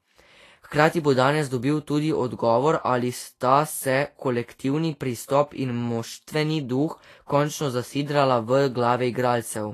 Hkrati bo danes dobil tudi odgovor, ali sta se kolektivni pristop in moštveni duh končno zasidrala v glave igralcev.